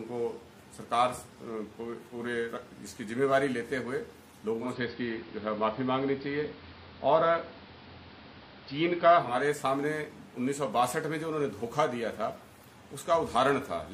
उनको सरकार पूरे इसकी जिम्मेवारी लेते हुए लोगों से इसकी जो है माफ़ी मांगनी चाहिए और चीन का हमारे सामने उन्नीस में जो उन्होंने धोखा दिया था उसका उदाहरण था